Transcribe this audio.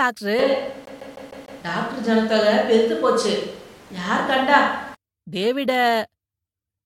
doctor doctor ஜனத்தொகை பெருத்து போச்சு யார் கண்டா டேவிட